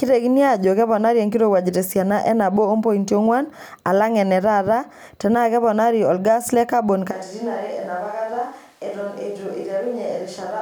Keitekini aajo keponari enkirowuaj tesiana e nabo oo mpointo onwan alang enetaata tenaa keponari olgas le kabon katitn are enapakata eton eitu eiterunye erishata